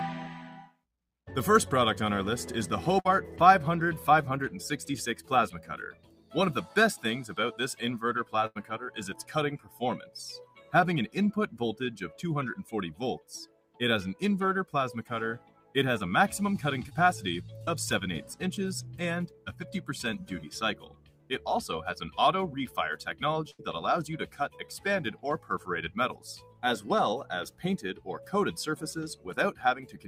first product on our list is the Hobart 500-566 plasma cutter. One of the best things about this inverter plasma cutter is its cutting performance. Having an input voltage of 240 volts, it has an inverter plasma cutter, it has a maximum cutting capacity of 7 8 inches and a 50% duty cycle. It also has an auto refire technology that allows you to cut expanded or perforated metals, as well as painted or coated surfaces without having to